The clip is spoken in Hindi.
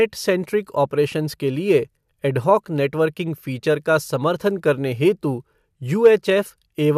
सेंट्रिक ऑपरेशन्स के लिये एडहॉक नेटवर्किंग फ़ीचर का समर्थन करने हेतु यूएचएफ़ एवं